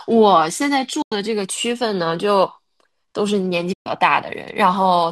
我现在住的这个区份呢，就都是年纪较大的人，然后